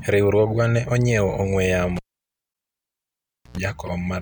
riwruogwa ne onyiewo ong'we yamo jakom mar